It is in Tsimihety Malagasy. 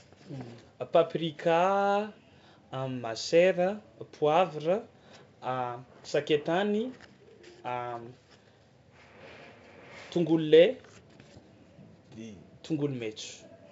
Paprika, a masera, poavra, sakay tany, tongolo lay de tongolo maitso.